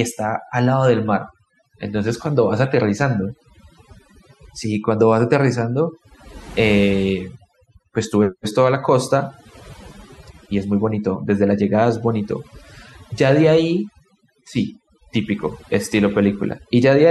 está al lado del mar. Entonces cuando vas aterrizando, sí, cuando vas aterrizando, eh, pues tú ves toda la costa y es muy bonito. Desde la llegada es bonito. Ya de ahí, sí, típico, estilo película. Y ya de